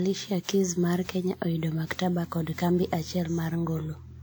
Keys' mar kenya oyudo mkataba kod kambi achiel mar ngolo.